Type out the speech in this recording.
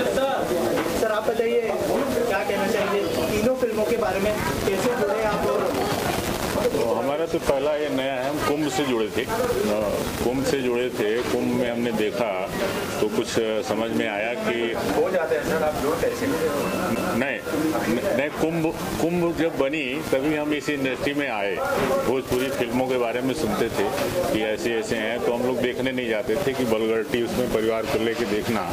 sir आप बताइए क्या कहना चाहिए तीनों फिल्मों के बारे में कैसे जुड़े आप और तो हमारा तो पहला ये नया है हम कुंभ से जुड़े थे हाँ, कुंभ से जुड़े थे कुंभ में हमने देखा तो कुछ समझ में आया कि हो जाते हैं सर आप कैसे नहीं नहीं कुंभ कुंभ जब बनी तभी हम इस इंडस्ट्री में आए भोजपुरी फिल्मों के बारे में सुनते थे कि ऐसे ऐसे हैं तो हम लोग देखने नहीं जाते थे कि बलगरटी उसमें परिवार को लेके देखना